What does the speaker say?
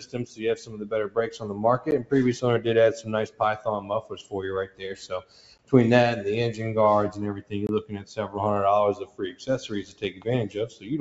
system, so you have some of the better brakes on the market. And previous owner did add some nice Python mufflers for you right there. So between that and the engine guards and everything, you're looking at several hundred dollars of free accessories to take advantage of, so you